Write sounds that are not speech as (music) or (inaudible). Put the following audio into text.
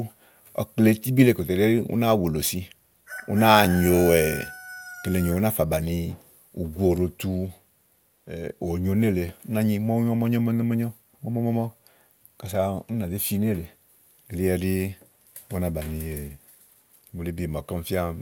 ɔkle tíbí le tè ɛɖi ú ná wùlò si ú náa nì nyon (hesitation) kele nyòo ú náa fà bàni uguòɖotu òNyo nélèe ú nàá nyi mɔ̀nyɔ̀mɔ̀nyɔ̀ mɔ̀nyɔ̀, mɔ̀nyɔ̀ mɔ̀mɔ̀mɔ̀ kása ú nà zé fi nélèe elí ɛɖí ú na báni bulíbi màa ɔmi fía ni